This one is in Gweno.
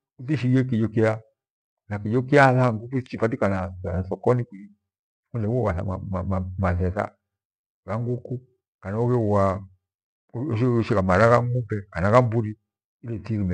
inike kiho kyeya na kijo kya njuku kichipatika sokoni kwii ma- mathetha gha nguku kana ugheshigha mara gha ng’umbe kana ghamburi.